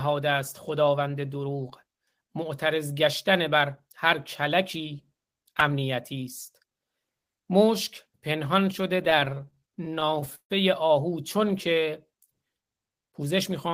نهاده است خداوند دروغ معترض گشتن بر هر کلکی امنیتی است مشک پنهان شده در نافه آهو چون که پوزش میخوام